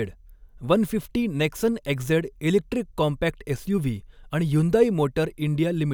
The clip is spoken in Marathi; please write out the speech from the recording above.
one fifty Nexon XZ electric compact SUV आणि ह्युंदाई मोटर इंडिया